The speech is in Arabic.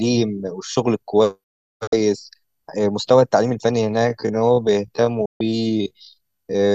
والشغل الكويس آه، مستوى التعليم الفني هناك إن هو بيهتموا بيه